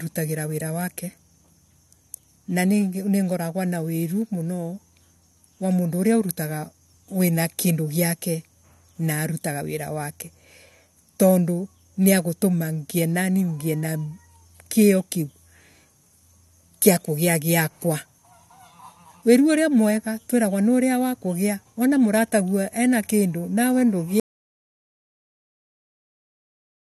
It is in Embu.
wirutagira wira wake na ningoragwa na wiru muno na mundu uria urutaga wiina kindu giake na arutaga wiira wake tandu niagutumia ngie nani ngie na kiio kiu gia kugia giakwa. Wiru uria mwega twiragwa ni uria wa kugia wana. Murataguo ena kindu nawe ndugie